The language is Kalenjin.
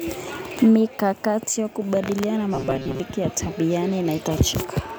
Mikakati ya kukabiliana na mabadiliko ya tabianchi inahitajika.